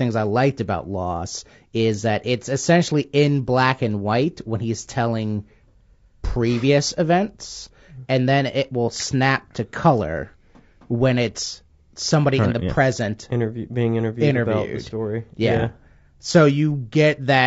things i liked about loss is that it's essentially in black and white when he's telling previous events and then it will snap to color when it's somebody in the yeah. present Interview, being interviewed, interviewed about the story yeah. yeah. So you get that